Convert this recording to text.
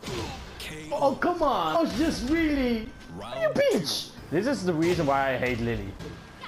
Oh, oh come on! I was just really you bitch! This is the reason why I hate Lili.